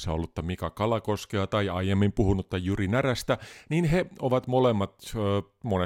ollutta Mika Kalakoskea tai aiemmin puhunutta Jyri Närästä, niin he ovat molemmat ö, monessa